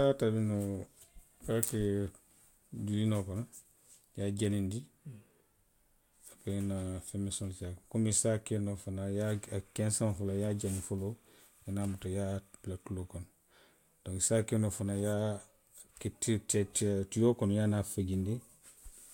a tabi noo baake duwiliinoo kono. i ye a janindi, aperee i ye naa feŋ meseŋolu ke a kaŋ komiŋ i se a ke noo fanaŋ i ye a keseŋo fanaŋ, i ye a jani foloo. i ye naa a muta i ye a bula tuloo kono. Donku i se a ke noo fanaŋ i ye a ke ti, tiya, tiyoo kono i ye a niŋ a fajindi,